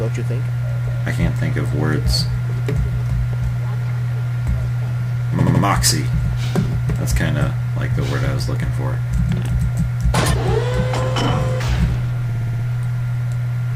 don't you think? I can't think of words. Moxie. That's kind of like the word I was looking for.